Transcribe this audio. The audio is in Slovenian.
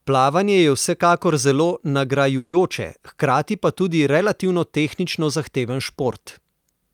Plavanje je vsekakor zelo nagrajujoč, hkrati pa tudi relativno tehnično zahteven šport.